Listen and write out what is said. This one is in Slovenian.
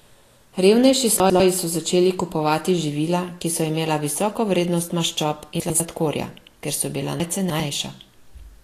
Revnejši sloji so začeli kupovati živila, ki so imela visoko vrednost maščob in sladkorja, ker so bila najcenejša.